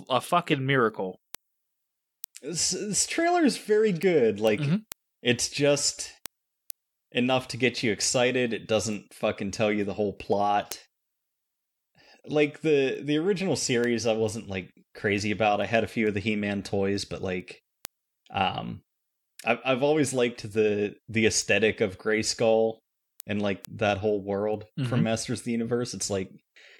a fucking miracle. This, this trailer is very good. Like, mm-hmm. it's just enough to get you excited. It doesn't fucking tell you the whole plot. Like the the original series I wasn't like crazy about. I had a few of the He-Man toys, but like um I've I've always liked the the aesthetic of Grayskull and like that whole world mm-hmm. from Masters of the Universe. It's like